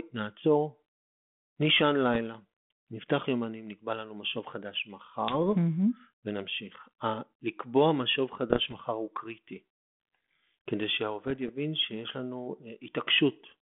נעצור, נישן לילה, נפתח יומנים, נקבע לנו משוב חדש מחר, mm-hmm. ונמשיך. ה- לקבוע משוב חדש מחר הוא קריטי, כדי שהעובד יבין שיש לנו uh, התעקשות,